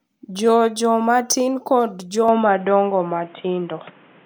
Jo joma tin kod jomadongo matindo